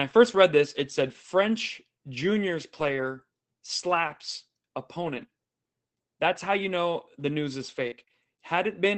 I first read this, it said French juniors player slaps opponent. That's how you know the news is fake. Had it been